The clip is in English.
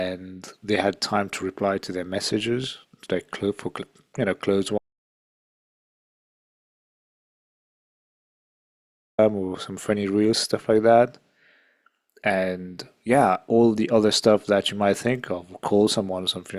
and they had time to reply to their messages, like close for you know closed or some funny reels stuff like that, and yeah, all the other stuff that you might think of, call someone or something